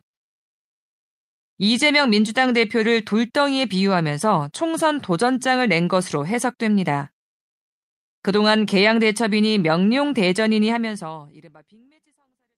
이재명 민주당 대표를 돌덩이에 비유하면서 총선 도전장을 낸 것으로 해석됩니다. 그동안 개양대첩이니 명룡대전이니 하면서 이른바 빅매치 성사를